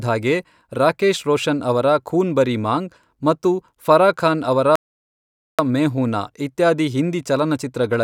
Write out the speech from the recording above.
ಧಾಗೆ, ರಾಕೇಶ್ ರೋಷನ್ ಅವರ ಖೂನ್ ಭರಿ ಮಾಂಗ್ ಮತ್ತು ಫರಾ ಖಾನ್ ಅವರ ಮೈ ಹೂನ್ ನಾ ಇತ್ಯಾದಿ ಹಿಂದಿ ಚಲನಚಿತ್ರಗಳಲ್ಲಿ